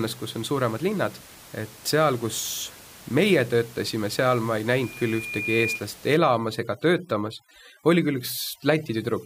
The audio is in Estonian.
kus on suuremad linnad, et seal, kus meie töötasime, seal ma ei näinud küll ühtegi eestlast elamas ega töötamas, oli küll üks Läti tüdruk,